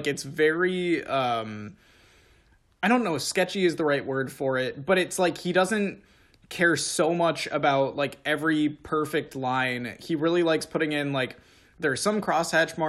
it's very um, I don't know, sketchy is the right word for it, but it's like he doesn't care so much about like every perfect line. He really likes putting in like there are some crosshatch